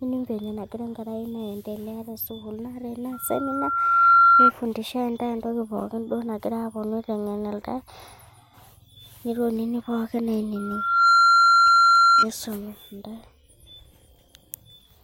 nining' venye nagira enkerai ino aendelea, te sukuul, naa tenaa seminar nisumi ntae entoki duoo pooki nagirae aalimu, nitonini misumi ntae, nitonini pookin ainining'.